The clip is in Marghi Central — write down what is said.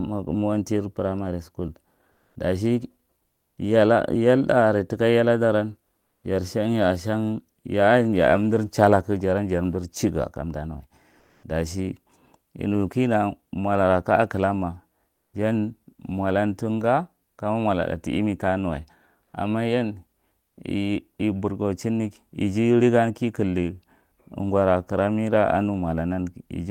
mowanty primary school. Dachi yalthá thá are tika yala daran jarshan ya a shan yaa ya umdar chitak jagan jaran jar umdur chiya chiya amfa nuwa dachi yinu kina matara ka a chan jan molan tinga mola thá tina ime. Anyan ijirilga ibrago chine kidi gora anu mola nan ki